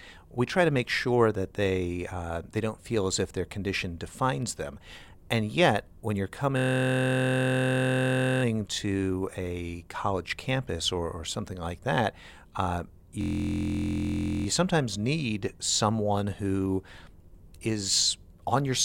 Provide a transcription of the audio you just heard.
we try to make sure that they uh, they don't feel as if their condition defines them. And yet, when you're coming to a college campus or, or something like that, uh, you sometimes need someone who is on your